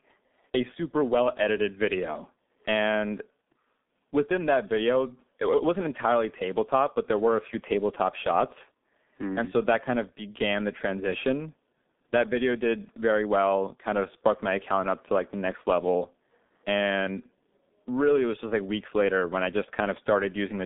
a super well edited video. And within that video, it, it, wasn't entirely tabletop, but there were a few tabletop shots. Mm. And so that kind of began the transition. That video did very well, kind of sparked my account up to like the next level. And really it was just like weeks later when I just kind of started using the